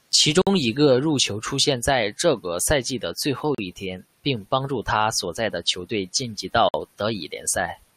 其中一个入球出现在这个赛季的最后一天并帮助他所在的球队晋级到德乙联赛。